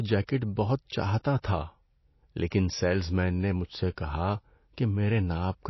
jacket بہت چاہتا تھا لیکن سیلز مین نے مجھ سے کہا کہ میرے ناپ